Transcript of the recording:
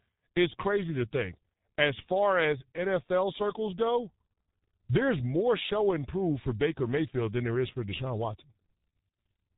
It's crazy to think. As far as NFL circles go, there's more show and prove for Baker Mayfield than there is for Deshaun Watson.